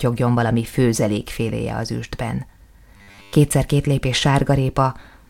rotyogjon valami főzelékféléje az üstben. Kétszer-két lépés sárgarépa,